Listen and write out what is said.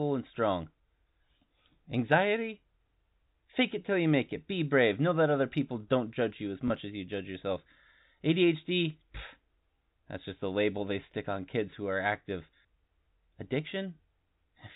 and strong. Anxiety? Fake it till you make it. Be brave. Know that other people don't judge you as much as you judge yourself. ADHD? Pff, that's just a label they stick on kids who are active. Addiction? If